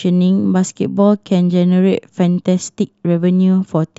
positioning basketball can generate fantastic revenue for